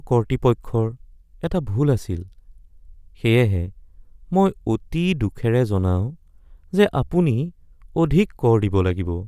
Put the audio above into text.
কৰ্তৃপক্ষৰ এটা ভুল আছিল সেয়েহে মই অতি দুখেৰে জনাও যে আপুনি অধিক কৰ দিব লাগিব।